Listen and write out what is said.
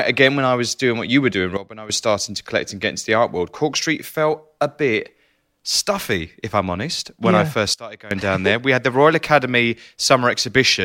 again when I was doing what you were doing, Rob, when I was starting to collect and get into the art world, Cork Street felt a bit stuffy, if I'm honest, when yeah. I first started going down there. we had the Royal Academy summer exhibition.